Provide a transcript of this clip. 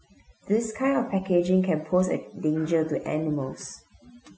this kind of packaging can pose a danger to animals